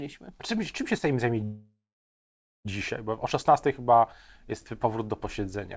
mieliśmy. Czym, czym się Sejm zajmie dzisiaj? Bo o 16 chyba jest powrót do posiedzenia.